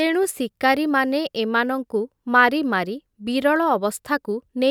ତେଣୁ ଶିକାରୀମାନେ ଏମାନଙ୍କୁ ମାରି ମାରି ବିରଳ ଅବସ୍ଥାକୁ